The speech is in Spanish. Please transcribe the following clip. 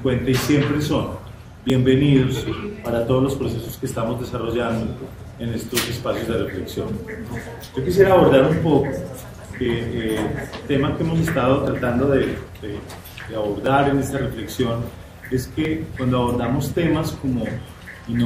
50 y siempre son bienvenidos para todos los procesos que estamos desarrollando en estos espacios de reflexión. Yo quisiera abordar un poco el eh, tema que hemos estado tratando de, abordar en esta reflexión es que cuando abordamos temas como